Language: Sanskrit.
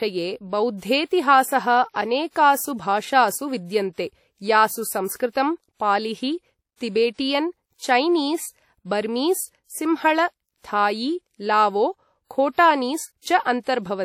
विषये बौद्धेतिहासः अनेकासु भाषासु विद्यन्ते, यासु संस्कृतं, पालिः, Tibetan, Chinese, Burmese, Sinhala, Thai, लावो, खोटानीस् च अन्तर्भवन्ति।